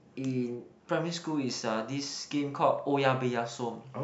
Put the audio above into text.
in primary school is uh this game called oya-beh-ya-som